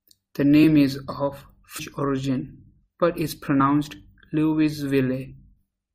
The name is of French origin, but is pronounced Lewis-ville.